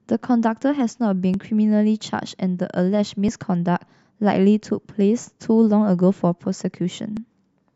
the conductor has not been criminally charged and the alleged misconduct likely took place too long ago for prosecution